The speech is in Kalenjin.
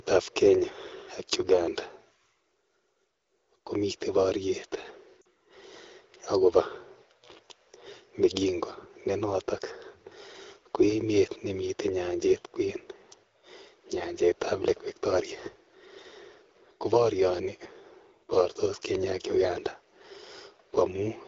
ap Kenya ak Uganda komitei paryet akopa Migingo ne notok ko emet ne mitei nyanjet kwen, Nyanjet ap Lake Victoria. Ko paryani, partos Kenya ak Uganda ,ko amu